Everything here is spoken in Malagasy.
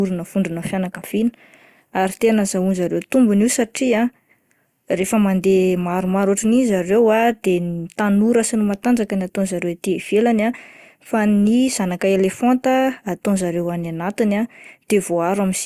vondrona fianakaviana ary tena ahozoan'ny zareo tombony io satria rehefa mandeha maromaro ohatran'iny zareo ah de ny tanora sy ny matanjaka no ataon'ny zareo ety ivelany ah fa ny zanaka elefanta ataon'ny zareo any anatiny ah de voaharo